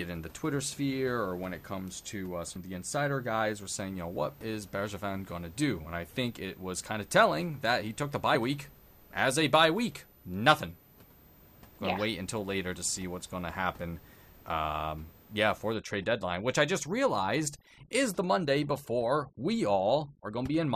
in the Twitter sphere or when it comes to uh, some of the insider guys, were saying, you know, what is Bergevin going to do? And I think it was kind of telling that he took the bye week as a bye week, nothing. Going to yeah. wait until later to see what's going to happen. Um, yeah, for the trade deadline, which I just realized is the Monday before we all are going to be in